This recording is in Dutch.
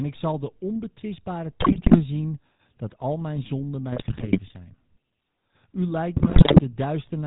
ik zal de onbetwistbare tekenen zien dat al mijn zonden mij vergeven zijn. U leidt me uit de duister naar